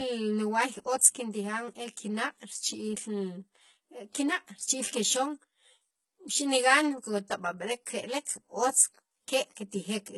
niwaay otz kintijan e kinaq' richib'i kinaq' richib'in kexon nigan kitab'ab'erek ke'elek otz ke' kitijek